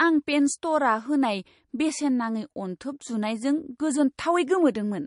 आं पेन स्ट'रआ होनाय बेसेन नाङि अनथोब जुनायजों गोजोनथावै गोमोदोंमोन!